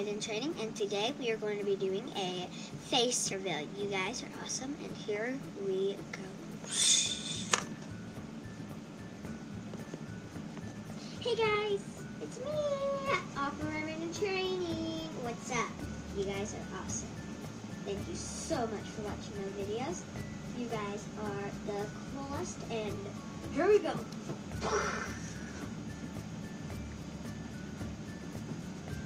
in Training, and today we are going to be doing a face reveal. You guys are awesome, and here we go. Hey guys, it's me, Aqua Mermaid in Training. What's up? You guys are awesome. Thank you so much for watching my videos. You guys are the coolest, and here we go.